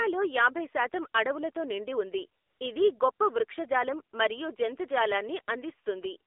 యాభై శాతం అడవులతో నిండి ఉంది, ఇది గొప్ప వృక్షజాలం మరియు జంతుజాలాన్ని అందిస్తుంది.